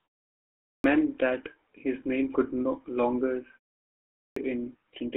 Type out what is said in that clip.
meant that his name could no longer in the printed